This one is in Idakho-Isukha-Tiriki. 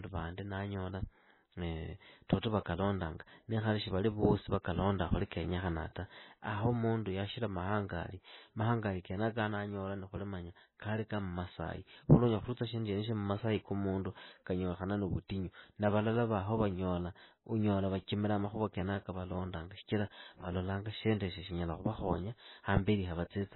vandi ndanyola toto vakalondanga nikhali shi vali vosi vakalondaa khuli kenyekhanaa ta, aho mundu yashira mahangali, mahangali kenaka a ndanyola manya ni khuli manya kali ka mmasai. Khuki unyala khurulista shindu shyenishi mmasai ka mundu kanyolekhana ni vutinyu. Na valala vaho vanyola. unyola vachimiraa makhuva kenaka valondanga shichira valolanga shinduishi shinyala khuvakhonya hamberi havatsitsaa